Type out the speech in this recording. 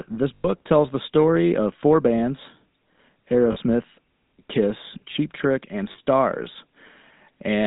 this book tells the story of four bands Aerosmith, Kiss, Cheap Trick, and Starz. And